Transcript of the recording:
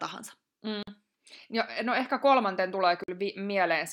tahansa. Mm. Ja, no ehkä kolmanten tulee kyllä vi- mieleen